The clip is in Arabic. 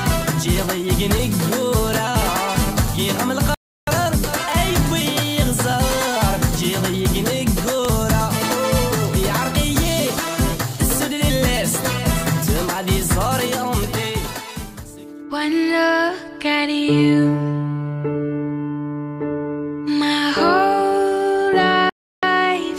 جي ضيق نقبو